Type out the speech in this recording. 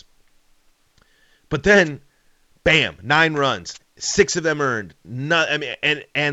But then, bam, nine runs six of them earned. Not I mean, and and